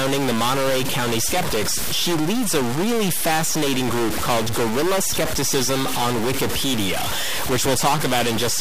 founding the Monterey County Skeptics, she leads a really fascinating group called Guerrilla Skepticism on Wikipedia, which we'll talk about in just